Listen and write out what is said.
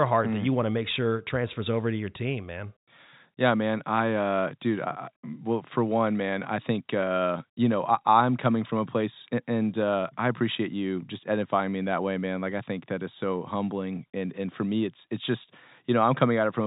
heart mm. that you want to make sure transfers over to your team, man? Yeah, man. I, uh, dude, I, well, for one, man, I think, uh, you know, I, am coming from a place and, and uh, I appreciate you just edifying me in that way, man. Like, I think that is so humbling. And, and for me, it's, it's just, you know, I'm coming at it from